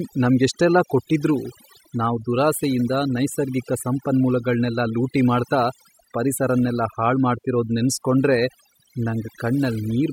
ನಮ್ಗೆಷ್ಟೆಲ್ಲ ಕೊಟ್ಟಿದ್ರೂ ನಾವ್ ದುರಾಸೆಯಿಂದ ನೈಸರ್ಗಿಕ ಸಂಪನ್ಮೂಲಗಳ್ನೆಲ್ಲ ಲೂಟಿ ಮಾಡ್ತಾ, ಪರಿಸರನೆಲ್ಲ ಹಾಳ್ಮಾಡ್ತಿರೋದ್ ನೆನೆಸ್ಕೊಂಡ್ರೆ ನಂಗ್ ಕಣ್ಣಲ್ ನೀರ್